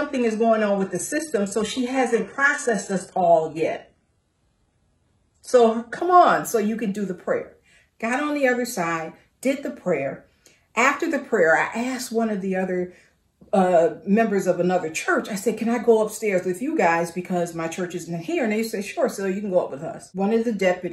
something is going on with the system. So she hasn't processed us all yet. So come on, so you can do the prayer. Got on the other side, did the prayer. After the prayer, I asked one of the other uh, members of another church, I said, can I go upstairs with you guys because my church isn't here? And they said, sure, so you can go up with us. One of the deputies